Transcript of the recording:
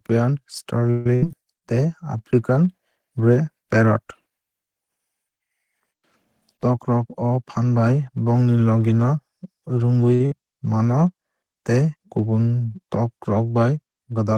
european starling tei african grey parrot. Tok rok o phaan bai bongni logi no rwngwui mano tei kubun tok rok bai gwdalwui